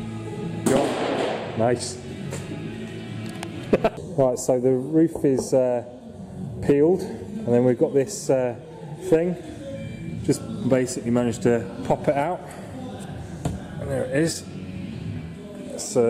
on. Nice. right, so the roof is uh, peeled, and then we've got this uh, thing. Just basically managed to pop it out. And there it is. It uh,